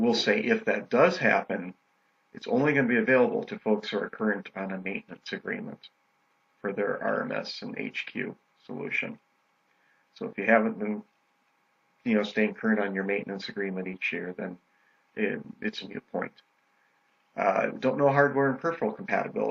will say if that does happen, it's only going to be available to folks who are current on a maintenance agreement for their RMS and HQ solution. So if you haven't been, you know, staying current on your maintenance agreement each year, then it, eh, it's a new point. Uh, don't know hardware and peripheral compatibility.